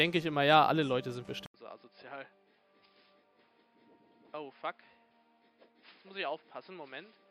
denke ich immer, ja, alle Leute sind bestimmt so asozial. Oh, fuck. Jetzt muss ich aufpassen, Moment.